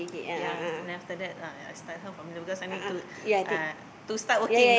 ya so then after that I start her formula because I need to uh to start working cause